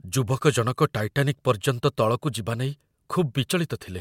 ଯୁବକ ଜଣକ ଟାଇଟାନିକ୍ ପର୍ଯ୍ୟନ୍ତ ତଳକୁ ଯିବା ନେଇ ଖୁବ୍ ବିଚଳିତ ଥିଲେ।